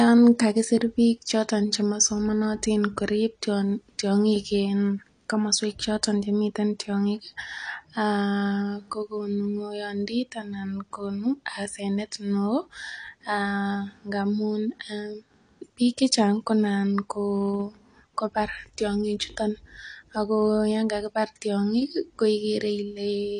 Yon kagisir biik choto chemosomonotin korib tyong'ing en komoswek choto chemi tyong'ig kogonu ng'oyondit anan konu hasenet neo ngamun biik che chang konan kobar tyon'chuto ago yon kakibar tyong'ing ko